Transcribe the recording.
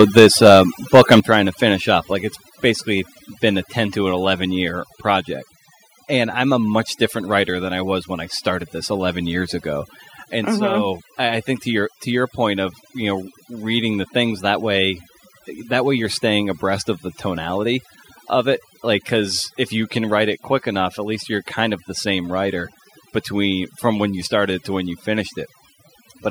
this uh, book I'm trying to finish up, like, it's basically been a 10 to an 11 year project. And I'm a much different writer than I was when I started this 11 years ago. And mm-hmm. so I think to your to your point of you know reading the things that way, that way you're staying abreast of the tonality of it. Like because if you can write it quick enough, at least you're kind of the same writer between from when you started to when you finished it. But